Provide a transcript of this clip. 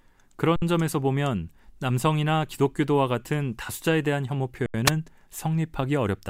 그런 점에서 보면 남성이나 기독교도와 같은 다수자에 대한 혐오 표현은 성립하기 어렵다.